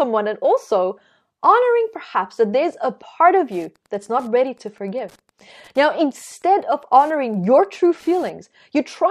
someone and also honoring perhaps that there's a part of you that's not ready to forgive? Now, instead of honoring your true feelings, you try